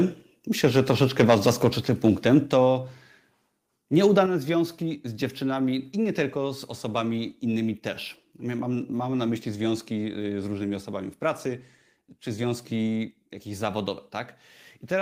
myślę, że troszeczkę Was zaskoczy tym punktem, to nieudane związki z dziewczynami i nie tylko z osobami innymi też. Mam, mam na myśli związki y, z różnymi osobami w pracy, czy związki jakieś zawodowe, tak? I teraz